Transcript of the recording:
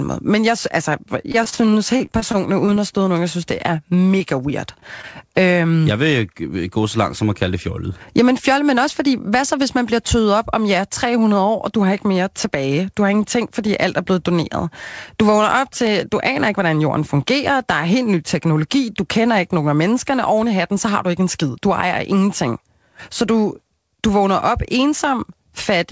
anden måde. Men jeg, altså, jeg synes helt personligt, uden at støde nogen, jeg synes, det er mega weird. Øhm, jeg vil gå så langt som at kalde det fjollet. Jamen fjollet, men også fordi, hvad så hvis man bliver tøet op om ja, 300 år, og du har ikke mere tilbage? Du har ingenting, fordi alt er blevet doneret. Du vågner op til, du aner ikke, hvordan jorden fungerer, der er helt ny teknologi, du kender ikke nogen af menneskerne, oven i hatten, så har du ikke en skid. Du ejer ingenting. Så du, du vågner op ensom, fattig